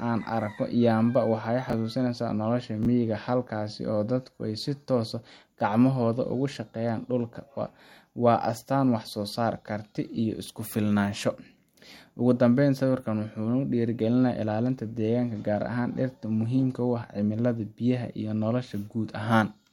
aan arko yamba , waxaa i xasuusaa nolosha miyiga, halkaas oo dadku si toos ah gacmahooda ugu shaqeeyaan dhulka. Waa astaanta wax-soo-saar, karti, iyo isku-filnaansho. Ugu dambayn, sawirka wuxuu dhiirrigelinayaa ilaalinta deegaanka, gaar ahaan dhirta oo muhiim u ah cimilada, biyaha, iyo nolosha guud ahaan